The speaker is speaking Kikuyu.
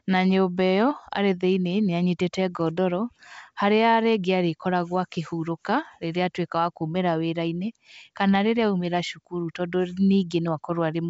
na nyũmba ĩyo arĩ thĩiniĩ, nĩ anyitĩte ngondoro, harĩa rĩngĩ arĩkoragwo akĩhurũka, rĩrĩa atuĩka wa kũmĩra wĩra-inĩ, kana rĩrĩa aumĩra cukuru tondũ ningĩ no akorwo arĩ